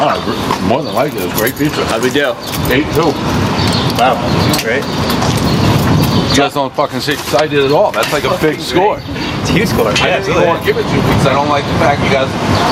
I more than like it. It's great pizza. How'd we do? Eight two. Wow, great. You guys don't fucking see excited at all. That's like a big score. It's a huge score. Yeah, I do not want to give it to you because I don't like the fact you guys